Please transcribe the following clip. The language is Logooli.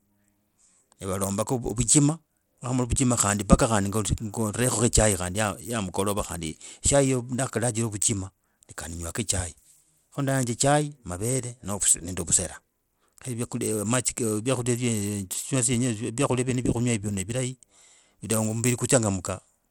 nivalombako vichima khandi mpaka khandi ngolrekho chai khandi ya amukalova khandi, khandi chai nakhalachrako vuchima kandi nywako chai. Ko nayanza chai, mavere nende vusela. Vyakula eeh vya kung’wa hivyo nevileyi vidomba mbiri kuchangamka